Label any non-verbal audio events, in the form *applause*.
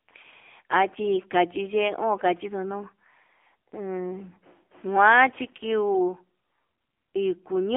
achi kachiye kachiyuno, uun *noise* njuan chitio ikoñon